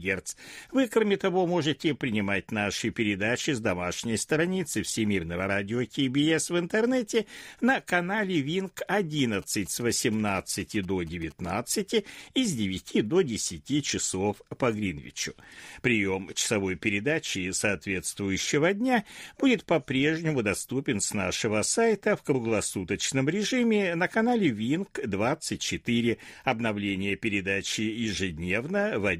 кГц. Вы, кроме того, можете принимать наши передачи с домашней страницы Всемирного радио КБС в интернете на канале Винк 11 с 18 до 19 и с 9 до 10 часов по Гринвичу. Прием часовой передачи соответствующего дня будет по-прежнему доступен с нашего сайта в круглосуточном режиме на канале Винк 24. Обнаружите обновление передачи ежедневно в